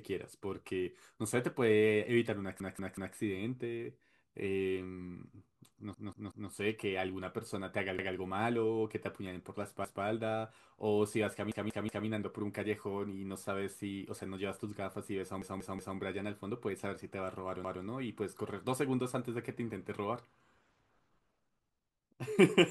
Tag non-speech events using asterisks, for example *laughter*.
quieras, porque, no sé, te puede evitar un accidente, em, no sé, que alguna persona te haga algo malo, que te apuñalen por la espalda, o si vas caminando por un callejón y no sabes si, o sea, no llevas tus gafas y ves a un Brian al fondo, puedes saber si te va a robar o no y puedes correr dos segundos antes de que te intente robar. *laughs*